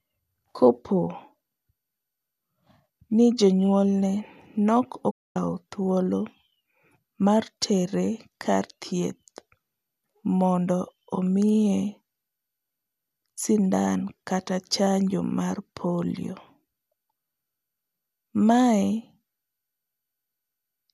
koponi jonyuolne nok okawo thuolo mar tere karthieth mondo omiye sindan kata chanjo mar polio. Mae